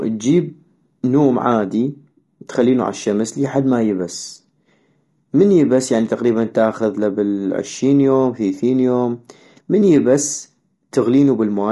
تجيب نوم عادي تخلينو عالشمس لي حد ما يبس ، من يبس ، يعني تاخذلا بالعشين يوم ثيثين يوم ، من يبس تغلينو بالماي